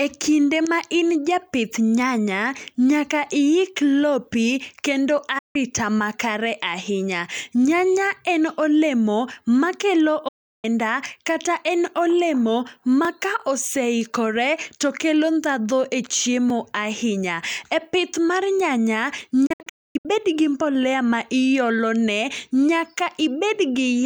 E kinde ma in japith nyanya, nyaka iik lopi kendo arita ma kare ahinya. Nyanya en olemo ma kelo omenda, kata en olemo ma ka oseikore, to kelo ndhadho e chiemo ahinya. E pith mar nyanya, nyaka ibed gi mbolea ma iolone. Nyaka ibed gi